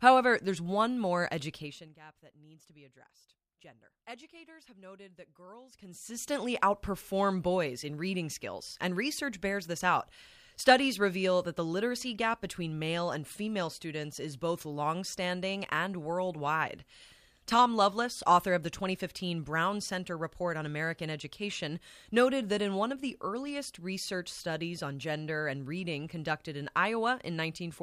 However, there's one more education gap that needs to be addressed gender. Educators have noted that girls consistently outperform boys in reading skills, and research bears this out. Studies reveal that the literacy gap between male and female students is both long standing and worldwide. Tom Loveless, author of the 2015 Brown Center Report on American Education, noted that in one of the earliest research studies on gender and reading conducted in Iowa in